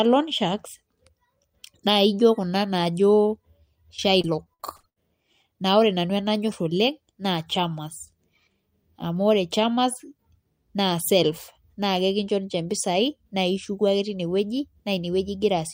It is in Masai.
loan sharks naa ijo kuna naajo locks naa pre nanu enanyor oleng naaa chamas, amu ore chamas naa self ,naa ekincho ninche mpisai naa ishuku ake time wueji .naa ine wueji igira